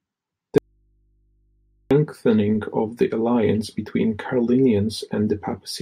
This strengthening of the alliance between the Carolingians and the Papacy.